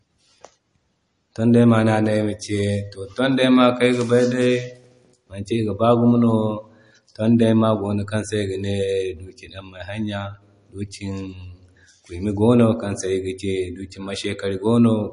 Tondey ma no ane ayma ke. To tondey kaŋ ayga bay day manki iga baa gumo no. Tonde maa gono kan se igane Burkina-may-haɲa, duki mashekau gono